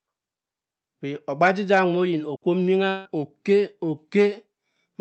obi ogbaajija nwuma oyin okwo ominga, oke, oke